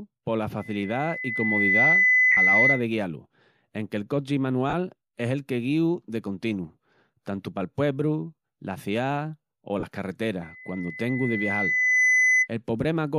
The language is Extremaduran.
pola facilidá i comodidá ala ora de guiá-lu, enque el cochi manual es el que guíu de continu, tantu pal puebru, la ciá, olas carreteras quandu tengu de viajal. El pobrema